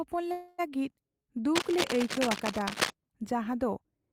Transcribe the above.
ᱦᱚᱯᱚᱱ ᱞᱟᱹᱜᱤᱫ ᱫᱩᱠ ᱞᱮ ᱟᱹᱭᱠᱟᱹᱣ ᱟᱠᱟᱫᱟ ᱡᱟᱦᱟᱸ ᱫᱚ